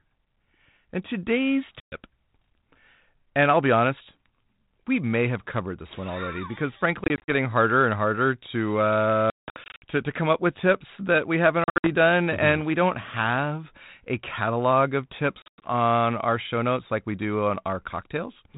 And today's tip, and I'll be honest, we may have covered this one already because frankly it's getting harder and harder to uh, to, to come up with tips that we haven't already done mm-hmm. and we don't have a catalog of tips on our show notes like we do on our cocktails